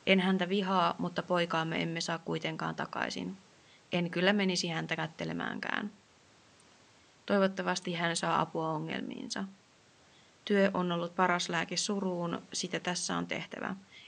En häntä vihaa, mutta poikaamme emme saa kuitenkaan takaisin. En kyllä menisi häntä kättelemäänkään. Toivottavasti hän saa apua ongelmiinsa. Työ on ollut paras lääke suruun, sitä tässä on tehtävä.